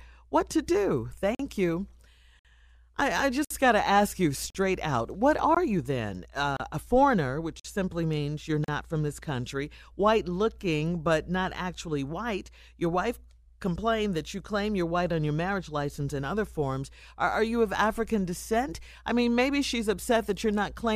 What to do? Thank you. I, I just got to ask you straight out what are you then? Uh, a foreigner, which simply means you're not from this country, white looking, but not actually white. Your wife complain that you claim you're white on your marriage license and other forms. Are, are, you of African descent? I mean, maybe she's upset that you're not